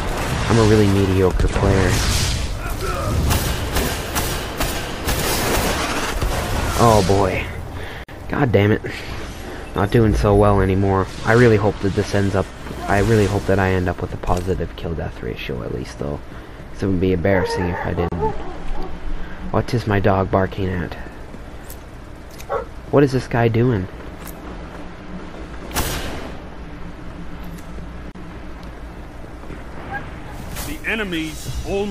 I'm a really mediocre player oh boy god damn it not doing so well anymore I really hope that this ends up I really hope that I end up with a positive kill death ratio at least though it would be embarrassing if I didn't what is my dog barking at what is this guy doing? The enemy's